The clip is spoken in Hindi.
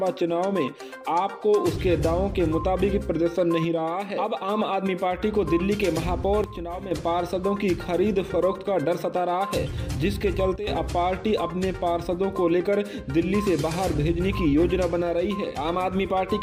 चुनाव में आपको उसके दावों के मुताबिक प्रदर्शन नहीं रहा है अब आम आदमी पार्टी को दिल्ली के महापौर चुनाव में पार्षदों की खरीद फरोख्त का डर सता रहा है जिसके चलते अब पार्टी अपने पार्षदों को लेकर दिल्ली से बाहर भेजने की योजना बना रही है आम आदमी पार्टी